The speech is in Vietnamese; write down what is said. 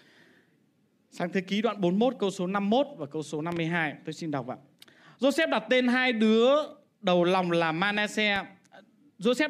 Sáng thế ký đoạn 41 câu số 51 và câu số 52 tôi xin đọc ạ. Joseph đặt tên hai đứa đầu lòng là Manasseh Joseph